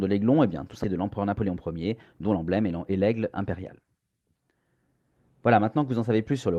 de l'Aiglon Eh bien tout de l'empereur Napoléon Ier, dont l'emblème est l'aigle impérial. Voilà, maintenant que vous en savez plus sur le